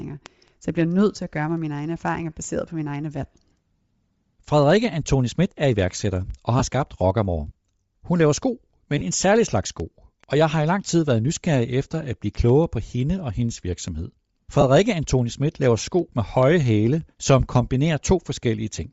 Så jeg bliver nødt til at gøre mig mine egne erfaringer, baseret på mine egne valg. Frederikke Antoni Schmidt er iværksætter og har skabt Rockamore. Hun laver sko, men en særlig slags sko. Og jeg har i lang tid været nysgerrig efter at blive klogere på hende og hendes virksomhed. Frederikke Antoni Schmidt laver sko med høje hæle, som kombinerer to forskellige ting.